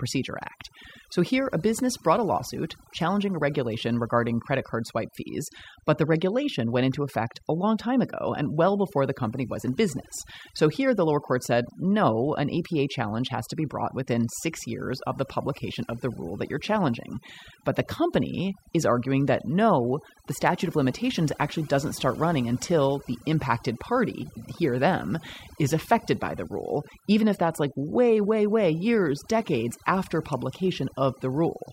Procedure Act. So here, a business brought a lawsuit challenging a regulation regarding credit card swipe fees, but the regulation went into effect a long time ago and well before the company was in business. So here, the lower court said no, an APA challenge has to be brought within six years of the publication of the rule that you're challenging. But the company is arguing that no, the statute of limitations actually doesn't start running until the impacted party, here them, is affected by the rule, even if that's like way, way, way years, decades after publication of the rule.